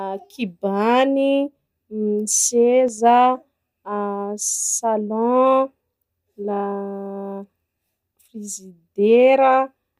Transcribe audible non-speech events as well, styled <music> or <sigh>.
kibany, <hesitation> seza, <hesitation> salon, la- frizidera,